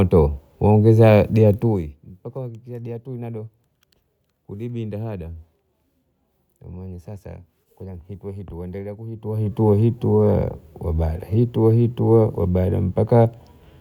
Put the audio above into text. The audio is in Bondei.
moto waongeza juu ya tui mpaka juu ya tui bado kulibinda dahada waona sasa kuna kitu wahitua hitua hitua mpaka